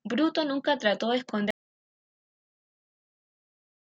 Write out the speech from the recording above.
Bruto nunca trató de esconder